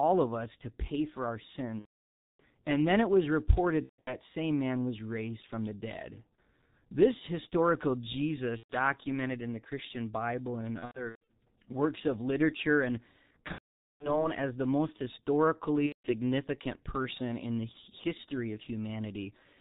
all of us to pay for our sins. And then it was reported that that same man was raised from the dead. This historical Jesus, documented in the Christian Bible and in other works of literature and as the most historically significant person in the history of humanity,